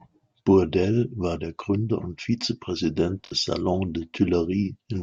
Bourdelle war der Gründer und Vizepräsident des "„Salon des Tuileries“" in